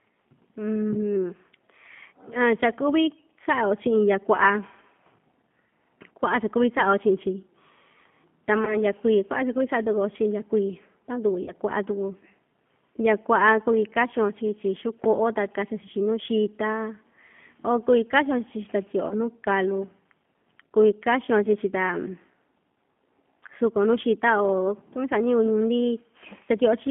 cha‑kuvi sa'a‑yo chi'in ya'a kua'a kua'á cha‑kuvi sa'a‑yo chi'in‑chi ta maa ya'a kuii kua'a cha‑kuvi sa'a tuku‑yo chi'in ya'a kuii takuan tuku kua'a tuku ya'a kua'a kuvi kaxion chii‑chi xiu ko'o ta kachi‑yo chi‑chi nuu xita o kuvi kaxin‑yo chii‑chi ta tyi'i‑yo nuu kalu kuvi kaxin‑yo chii‑chi ta sukun‑yo nuu xita o tukuñu sa'a ñɨvɨ ñuu‑ndi satyi'yo‑chi